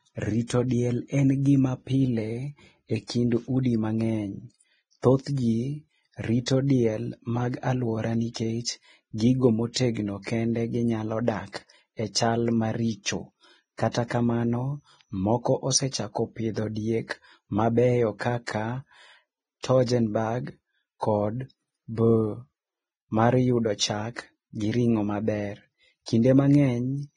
rito diel en gima pile ekind udi mang'eny. Thoth ji rito diel mag aluora nikech gigo motegno kende ginyalo dak echal maricho. Kata kamano moko osechako pidho diek mabeyo kaka tojenbag kod boo mar yudo chak gi ring'o maber. Kinde mang'eny